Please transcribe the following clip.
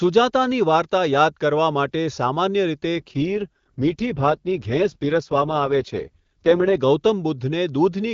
સુજાતાની વાર્તા યાદ કરવા માટે સામાન્ય રીતે ખીર, મીઠી ભાતની ઘેંસ પીરસવામાં આવે છે, તેમણે ગૌતમ બુદ્ધને દૂધની